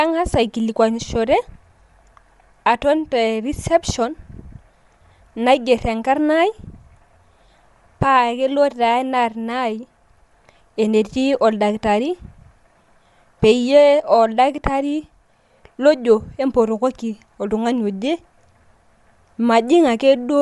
Kang`as aikilikuanishore aton te reception naing`err enkarna ai paa kelo taa ena arna ai enetii oldakitari peyie aa oldakitari lojo empotokoki oltung`ani oje. Majing ake duo